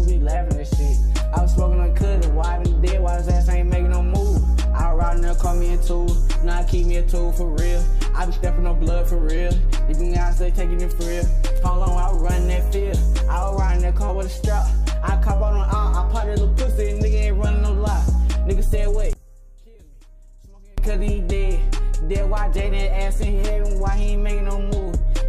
be laughing at shit? I was smoking on and why been dead? Why his ass ain't making no move? I ride there, call me a tool. Nah, keep me a tool for real. I be stepping on blood for real. If You guys say taking it for real. Fall on, I was running that field. I was riding that car with a strap. I cop out on I, I pop that little pussy, nigga ain't running no lie. Nigga said, wait, kill me. Smoking a cut, he dead. Dead, why Jaden ass in heaven? Why he ain't making no move?